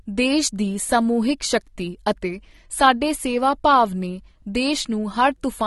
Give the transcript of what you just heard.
ਦੇਸ਼ ਦੀ ਸਮੂਹਿਕ ਸ਼ਕਤੀ ਅਤੇ ਸਾਡੇ ਸੇਵਾ ਭਾਵ ਨੇ ਦੇਸ਼ ਨੂੰ ਹਰ ਤੂਫ਼ਾਨ